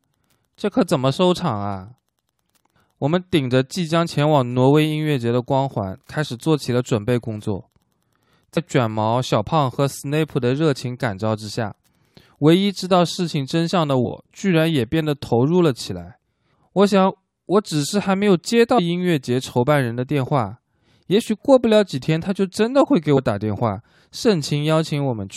这可怎么收场啊？我们顶着即将前往挪威音乐节的光环，开始做起了准备工作，在卷毛、小胖和 Snape 的热情感召之下。唯一知道事情真相的我，居然也变得投入了起来。我想，我只是还没有接到音乐节筹办人的电话，也许过不了几天，他就真的会给我打电话，盛情邀请我们